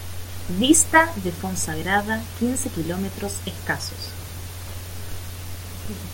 Dista de Fonsagrada quince kilómetros escasos.